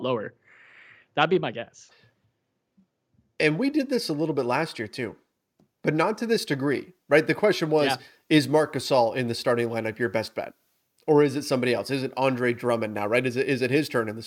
lower. That'd be my guess. And we did this a little bit last year too, but not to this degree, right? The question was, yeah. is Marc Gasol in the starting lineup your best bet? or is it somebody else? Is it Andre Drummond now? Right? Is it is it his turn in the